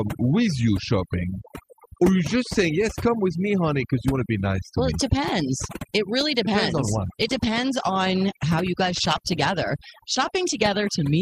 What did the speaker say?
with you shopping or you're just saying, yes, come with me, honey, because you want to be nice to well, me? Well, it depends. It really depends. Depends on what? It depends on how you guys shop together. Shopping together to me